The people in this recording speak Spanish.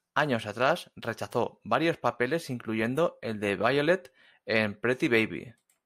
Años atrás, rechazó varios papeles incluyendo el de Violet en "Pretty Baby".